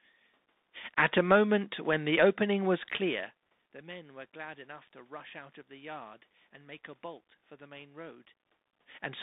At a moment when the opening was clear, the men were glad enough to rush out of the yard and make a bolt for the main road, and